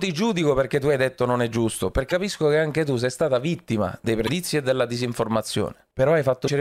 ti giudico perché tu hai detto non è giusto, perché capisco che anche tu sei stata vittima dei pregiudizi e della disinformazione. Però hai fatto vincere